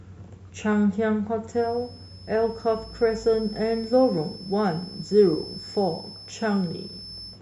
Chang Ziang Hotel Alkaff Crescent and Lorong one zero four Changi